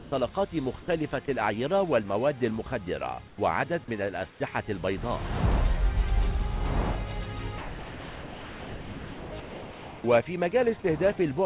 الطلقات مختلفة الأعيرة والمواد المخدرة وعدد من الأسلحة البيضاء وفي مجال استهداف البؤر